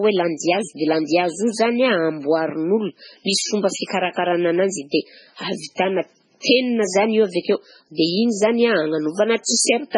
hoe landihazo, dia landihazo io zany a amboarin'olona, misy fomba fikarakarana ananjy dia ahavitana tenona zany io avy akeo, dia igny zany a agnanovana tiserta